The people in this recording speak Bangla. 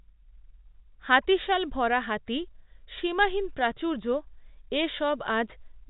হাতিশাল ভরা হাতিসীমাহীন প্রাচূর্যএ সবআজ